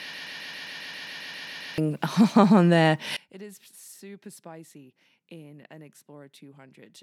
littering on there. It is super spicy in an Explorer 200,